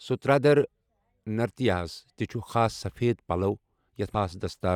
سترادھر نرتیا ہَس تہِ چھُ خاص سفید پلَو یتھ خاص دستار